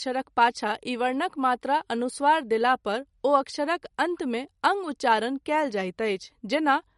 अक्षरक पाछा ई वर्णक मात्रा अनुस्वार ं देलापर ओ अक्षरक अन्त्यमे अं उच्चारण कयल जाइत अछि जेना